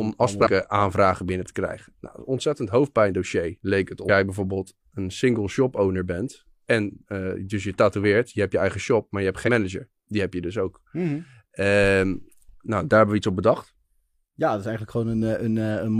afspraken, aanvragen binnen te krijgen. Nou, ontzettend hoofdpijndossier leek het jij bijvoorbeeld een single shop owner bent. En eh, dus je tatoeëert, je hebt je eigen shop, maar je hebt manager. Die heb je dus ook. Mhm. Ehm, nou, daar hebben we iets op bedacht. Ja, dat is eigenlijk gewoon een, eh, een, eh, een